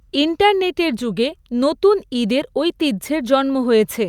ইন্টারনেটের যুগে নতুন ঈদের ঐতিহ্যের জন্ম হয়েছে।